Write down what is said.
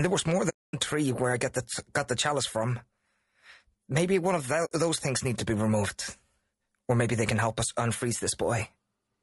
there was more than tree where I got the got the chalice from. Maybe one of those things need to be removed, or maybe they can help us unfreeze this boy.